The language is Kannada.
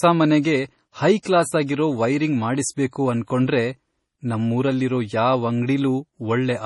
ಮನೆಗೆ ಹೈ ಕ್ಲಾಸಾಗಿರೋ ವೈರಿಂಗ್ ಮಾಡಿಸ್ಬೇಕು ಅನ್ಕೊಂಡ್ರೆ ನಮ್ಮೂರಲ್ಲಿರೋ ಯಾವ್ ಅಂಗ್ಡಿಲೂ ಒಳ್ಳೆ